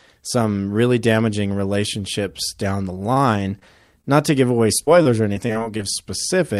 some really damaging relationships down the line. Not to give away spoilers or anything, I won't give specifics,